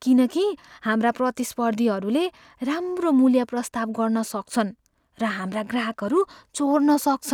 किन कि हाम्रा प्रतिस्पर्धीहरूले राम्रो मूल्य प्रस्ताव गर्न सक्छन् र हाम्रा ग्राहकहरू चोर्न सक्छन्।